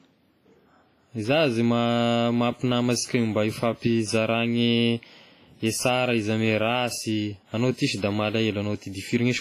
eh, za zay ma- mahampinama ansika mba hifampiza gne sara izy ame rasy, agnao ty so da malahelo agnao, agnao ty de firegnesako